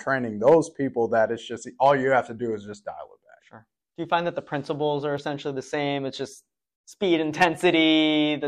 training those people that it's just all you have to do is just dial it do you find that the principles are essentially the same? It's just speed, intensity, the